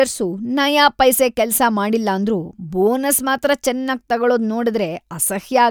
leaders ನಯಾಪೈಸೆ ಕೆಲ್ಸ ಮಾಡಿಲ್ಲಾಂದ್ರೂ ಬೋನಸ್ ಮಾತ್ರ ಚೆನ್ನಾಗ್ ತಗೊಳದ್ ನೋಡುದ್ರೆ ಅಸಹ್ಯ